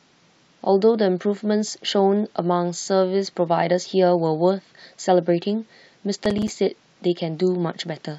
although the improvements shown among service providers here were worth celebrating Mister lee said they can do much better